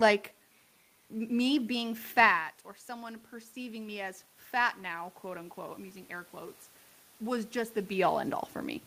like me being fat or someone perceiving me as fat now quote unquote i'm using air quotes was just the be all end all for me